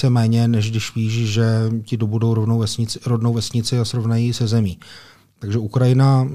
méně, než když víš, že ti dobudou rovnou vesnici, rodnou vesnici a srovnají se zemí. Takže Ukrajina